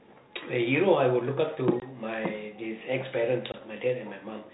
a hero I would look up to my these ex parents my dad and my mum